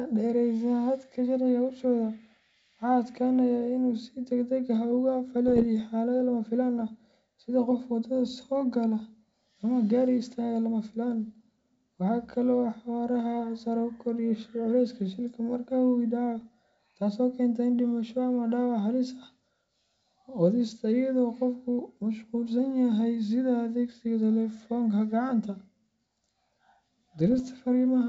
dheereysa xadka sharciga u socdo, waxa adkaanaya in uu si deg deg ah uga falceliyo xaalado lama filaan ah sida qof waddada soo gala ama gaari istaaga lama filaan. Waxaa kale oo xawaaraha sare uu kordhiyaa culayska shilka marka uu dhacayo, taasoo keenta dhimasho ama dhaawac halis ah. Wadista iyadoo qofku mashquulsan yahay sida adeegsiga taleefanka gacanta, dirista fariimaha,